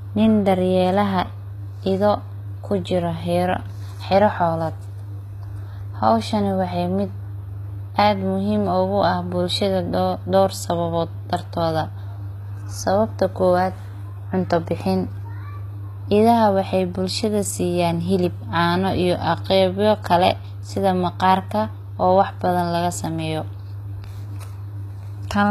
nin daryelaha idho kujiro xera xolaad hoshani waxee aad muhiim ogu ah dor sababod dartoda sawabta kowad cunto bixin idhaha waxee bulshada siyan hilib cano iyo qebuo kale sitha maqarka laga sameyo waxyala badan, tan